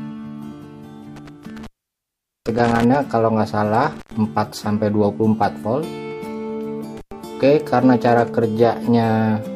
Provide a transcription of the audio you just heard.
kalau nggak salah 4 sampai 24 volt Oke karena cara kerjanya